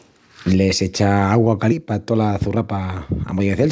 Le s'echa augua pa tola çurrapa amollecel-si.